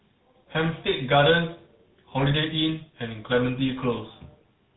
Hampstead Gardens Holiday Inn and Clementi Close